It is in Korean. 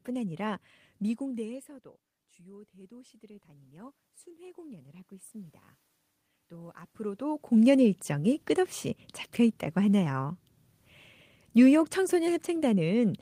뿐 아니라 미국 내에서도 주요 대도시들을 다니며 순회 공연을 하고 있습니다. 또 앞으로도 공연 일정이 끝없이 잡혀 있다고 하네요. 뉴욕 청소년 합창단은